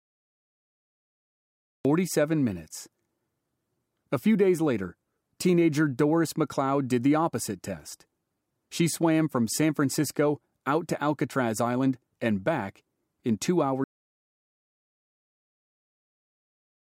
47 minutes. A few days later, teenager Doris McLeod did the opposite test. She swam from San Francisco out to Alcatraz Island and back in two hours